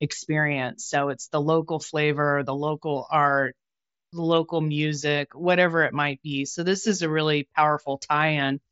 experience. So it's the local flavor, the local art, the local music, whatever it might be. So this is a really powerful tie in.